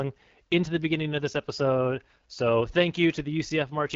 into the beginning of this episode. So thank you to the UCF Marching